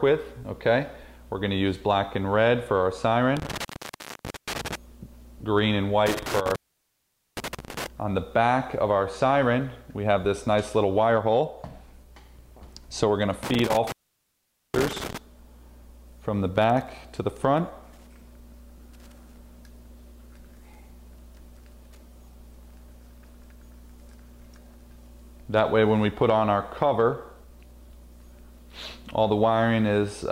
with, okay? We're gonna use black and red for our siren, green and white on the back of our siren, we have this nice little wire hole. So we're gonna feed from the back to the front. That way when we put on our cover, all the wiring is